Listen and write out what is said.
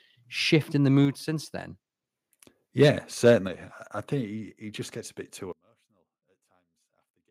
shift in the mood since then. Yeah, certainly. I think he, he just gets a bit too emotional at times after